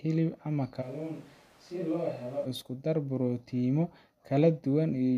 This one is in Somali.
hilib ama kalluun si loo helo isku-dar borotiinno kala duwan oo